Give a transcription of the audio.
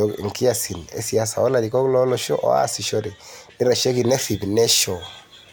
inkasisin e siasa o larikok lo losho aasishore, neitasheki, nerip nesho